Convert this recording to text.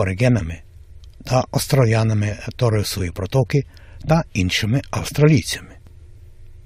аборигенами та остров'янами Торисової протоки та іншими австралійцями.